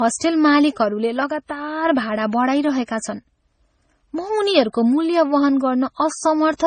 hostel मालिकहरूले लगातार भाडा बढाइरहेका छन्, म उनीहरूको मूल्य वहन गर्न असमर्थ